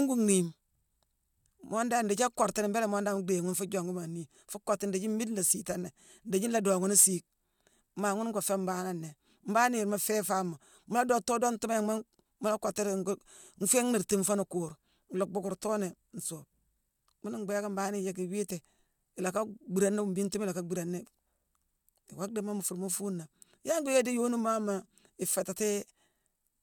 kuugu nhii. Moondane ndiithiia akoortini, mbééla moondane mu dhéye ghune fuu jongu maa nnii. Fuu kottu ndiithi mmiide nlaa siitani. Ndééthi nlaa dooghani siig. Maa ghune ngoo féé mbanane nnéé. Mbangh niirma fééfamoo, mu la dongtoo dongtu yanghma mu la kottu ni-ngoo-nféé néértine fooni kuur. Nlhaa bhuukurtooni nsuube. Ghuuna mbhééké mbangh nii iyick iwiiti ilacka bhiirane ni wu mmiitima ila bhiirani, iwoo dhiimo fuur mu fuunangh. Yaala mbhiiké idii yoonimaama iféétatii